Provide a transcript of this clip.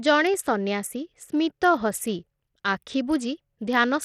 ଜଣେ ସନ୍ନ୍ୟାସୀ ସ୍ମିତ ହସି, ଆଖିବୁଜି ଧ୍ୟାନସ୍ଥ